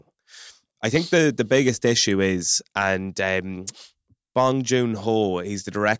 I think the the biggest issue is, and um, Bong Joon Ho, he's the director.